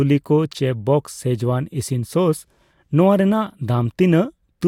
ᱛᱷᱩᱞᱤ ᱠᱚ ᱪᱮᱯᱷᱵᱚᱥᱥ ᱥᱠᱤᱡᱣᱟᱱ ᱤᱥᱤᱱ ᱥᱚᱥ ᱱᱚᱣᱟ ᱨᱮᱱᱟᱜ ᱫᱟᱢ ᱛᱤᱱᱟᱜ